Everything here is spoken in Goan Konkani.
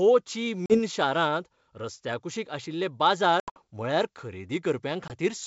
हो ची मिन्ह शारांत रस्त्याकुशीक आशिल्ले बाजार म्हळ्यार खरेदी करप्यांखातीर